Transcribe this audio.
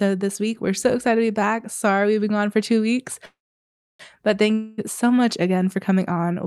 this week. We're so excited to be back. Sorry we've been gone for two weeks, but thank so much again for coming on.